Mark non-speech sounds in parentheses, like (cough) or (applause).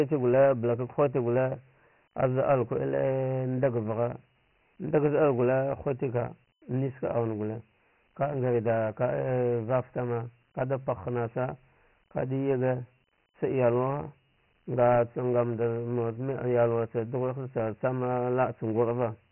tse gukke balaka ka turte gukke, az alle k vaie nɗay vagha ndagze al gulte hurteva nisue awarn gute, van gene de kaa (hesitation) vavatana vda pargh hamansa ka a da ye gi isa iyalwa ngatsa ngamond murtsa iyalwatsa ɗughelehatsa tsama laa tse ny urva,